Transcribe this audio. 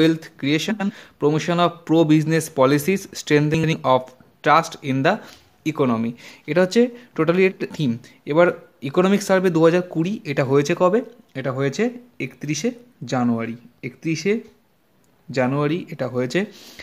wealth creation promotion of pro business policies strengthening of trust in the economy এটা হচ্ছে totally এর theme এবার economic survey দু হাজার কুড়ি এটা হয়েছে কবে এটা হয়েছে একত্রিশে জানুয়ারি একত্রিশে জানুয়ারি এটা হয়েছে